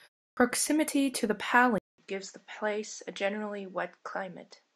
Proximity to the "pali" gives the place a generally wet climate.